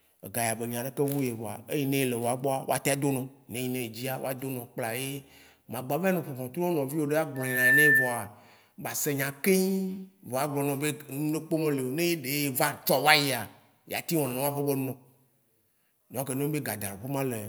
ega ya be nya ya ɖeke wu ye vɔa, eyine ele woagbɔa woa teŋ adonao. neyi ne edzia woa donao. Kpoa ye ma gbava yi nɔ ƒo hɔ̃tru ne nɔviwo ɖe, a gblɔ nya ne vɔa. ba se nya keŋ vɔa a gblɔna wo be ŋɖeke me lio, ne ɖe eva tsɔ vayia, ya teŋ wɔ nene ƒe nu nawo. Donk ne nyi be gadzaɖoƒema le